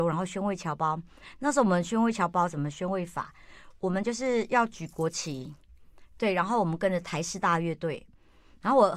然后宣慰侨胞。那时候我们宣慰侨胞怎么宣慰法？我们就是要举国旗，对，然后我们跟着台式大乐队，然后我